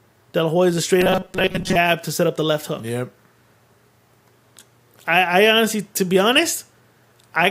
De La Hoya is a straight up like a jab to set up the left hook. Yep. I, I honestly, to be honest, I